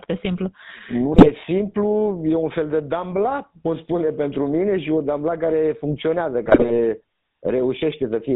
simplu. Nu e simplu, e un fel de dambla, pot spune pentru mine, și o dambla care funcționează, care reușește să fie